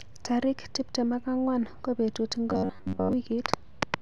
Tarik tuptem ak angwan ko betut ngiro nebo wiikit